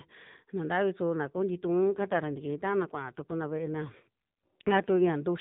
na ntavi suu na kuu ntitun'ka ta ra tikii taana kuaa tukuna ve'ena, a tu ya ntuchi